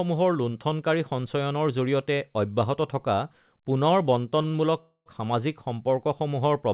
লুণ্ঠণকাৰী সঞ্চয়নৰ জৰিয়তে অব্যাহত থকা পুনৰ বণ্টনমূলক সামাজিক সম্পৰ্কসমূহৰ